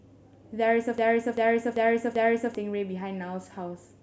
there is a Sting Ray behind Nile's house